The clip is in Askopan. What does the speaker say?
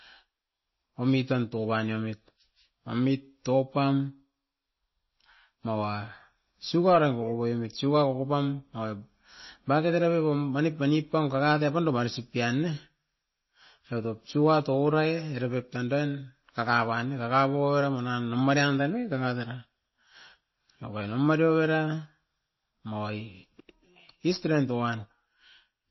omit tan tupan ni omit, omit tou pan. Mawa sugar rai boko poimit sugar boko pam a makito era pipom manik mani pam kakate pande omain osip pian ne. Eva top sugar touara ai era pep tandan, kakapan ne era pauara minan da madian dan ne, omain oma teot era mawa i. Yeast oiran touan,